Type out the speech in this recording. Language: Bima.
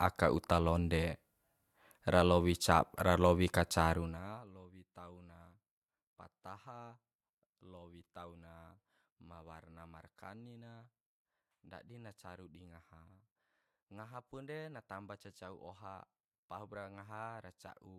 aka uta londe ra lowi ca ra lowi kacaru na lowi tau na pataha lowi tau na ma warna markani na ndadi na caru di ngaha ngaha pun de na tamba cacau oha pahupra ngaha ra ca'uk